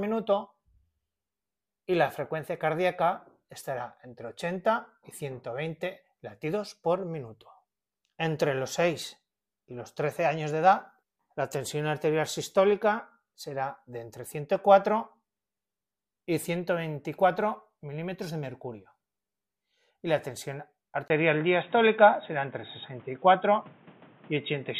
minuto y la frecuencia cardíaca estará entre 80 y 120 latidos por minuto. Entre los 6 y los 13 años de edad, la tensión arterial sistólica será de entre 104 y 124 milímetros de mercurio y la tensión arterial diastólica será entre 64 y 86